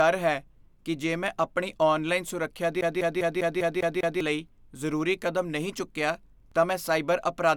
ਡਰ ਹੈ ਕਿ ਜੇ ਮੈਂ ਆਪਣੀ ਔਨਲਾਈਨ ਸੁਰੱਖਿਆ ਦੀ ਲਈ ਜ਼ਰੂਰੀ ਕਦਮ ਨਹੀਂ ਚੁੱਕਿਆ, ਤਾਂ ਮੈਂ ਸਾਈਬਰ ਅਪਰਾਧੀਆਂ